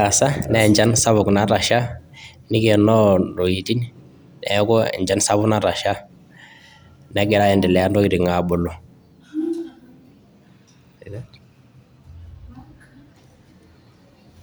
aas naa enchan sapuk natasha nikienoo ntokitin niaku enchan sapuk natasha negeira aendelea ntokitin abulu.